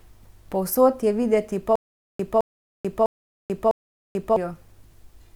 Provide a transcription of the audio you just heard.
Povsod je videti sušijo.